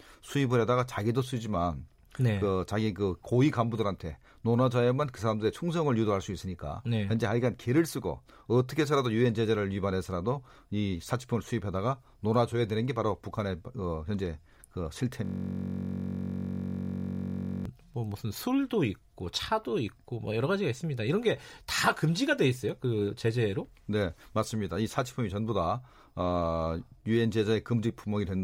수입을 해다가 자기도 쓰지만 네. 그 자기 그 고위 간부들한테 논화자에만 그 사람들의 충성을 유도할 수 있으니까 네. 현재 하여간 개를 쓰고 어떻게 해서라도 유엔 제재를 위반해서라도 이 사치품을 수입하다가 논화줘야 되는 게 바로 북한의 어, 현재 그 실태입니다. 뭐 무슨 술도 있고 차도 있고 뭐 여러 가지가 있습니다. 이런 게 다 금지가 돼 있어요. 그 제재로? 네, 맞습니다. 이 사치품이 전부 다 어, 유엔 제재 금지 품목이